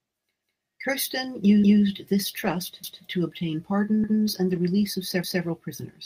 Kersten used this trust to obtain pardons and the release of several prisoners.